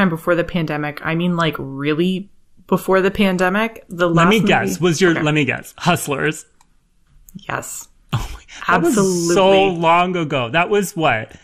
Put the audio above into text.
time before the pandemic, I mean like really before the pandemic. The let me movie... guess was your okay. let me guess Hustlers. Yes. Oh my god, that Absolutely. was so long ago. That was what